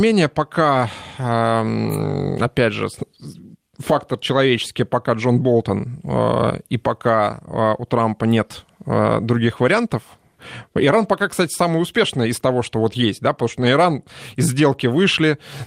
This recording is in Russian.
менее, пока, опять же, фактор человеческий, пока Джон Болтон э, и пока э, у Трампа нет э, других вариантов, Иран пока, кстати, самый успешный из того, что вот есть, да, потому что на Иран из сделки вышли,